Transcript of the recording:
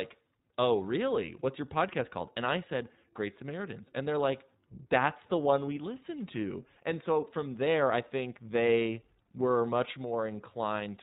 like, oh, really? What's your podcast called? And I said, Great Samaritans. And they're like, that's the one we listen to. And so from there, I think they were much more inclined to